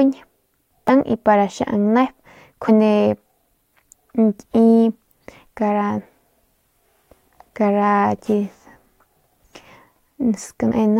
njiaung y para xiaung nep njuande nky kara kara ki skane